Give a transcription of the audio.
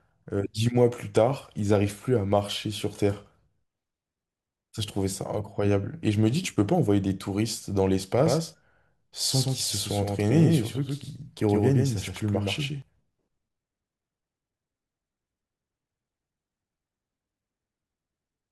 euh, dix mois plus tard, ils arrivent plus à marcher sur Terre. Ça, je trouvais ça incroyable. Et je me dis, tu peux pas envoyer des touristes dans l'espace sans qu'ils se soient entraînés et surtout qu'ils qu'ils reviennent, ils sachent plus marcher.